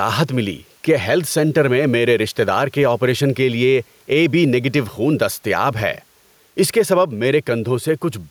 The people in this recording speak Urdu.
راحت ملی کہ ہیلتھ سنٹر میں میرے رشتے دار کے آپریشن کے لیے اے بی نگیٹو خون دستیاب ہے۔ اس کے سبب میرے کندھوں سے کچھ